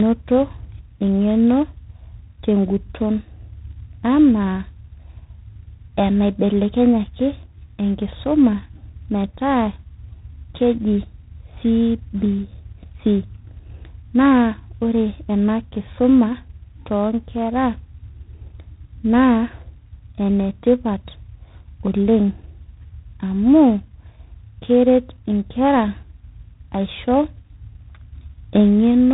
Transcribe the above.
menoto eng'eno teguton anaa enaibelekenyaki enkisuma meetaa keji CBC. Naa ore ena kisuma too inkera naa enetipat oleng' amu keret inkera aisho eng'eno